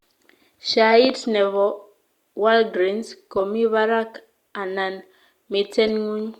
Sheait ne po walgreens komi barak anan miten n'gweny